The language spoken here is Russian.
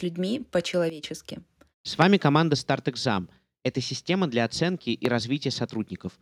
людьми по-человечески. С вами команда Start Exam. Это система для оценки и развития сотрудников.